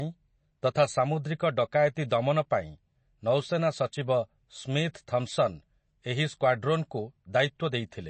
ତଥା ସାମୁଦ୍ରିକ ଡକାୟତି ଦମନପାଇଁ ନୌସେନା ସଚିବ ସ୍ମିଥ୍ ଥମ୍ପ୍‌ସନ୍ ଏହି ସ୍କ୍ୱାଡ୍ରୋନ୍‌କୁ ଦାୟିତ୍ୱ ଦେଇଥିଲେ ।